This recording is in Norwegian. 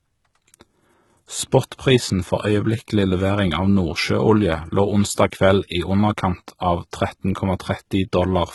Spot-prisen for øyeblikkelig levering av nordsjøolje lå onsdag kveld i underkant av 13,30 dollar